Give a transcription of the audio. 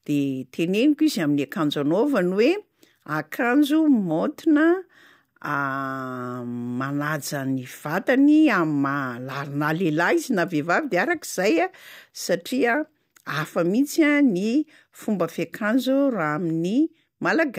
de teneniko izy amin'ny akanjo anaovany hoe: akanjo maontina manaja ny vatany amin'ny maha la- na lehilahy izy na vehivavy de arak'izay a, satria hafa mihitsy ny fomba fiakanjo raha amin'ny